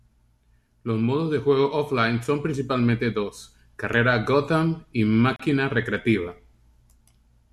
Los modos de juego Offline son principalmente dos: Carrera Gotham y Máquina recreativa.